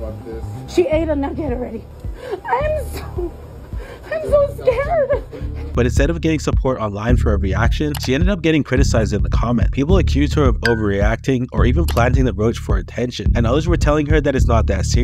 about this. She ate a nugget already. I'm so, I'm so scared. But instead of getting support online for her reaction, she ended up getting criticized in the comment. People accused her of overreacting or even planting the roach for attention, and others were telling her that it's not that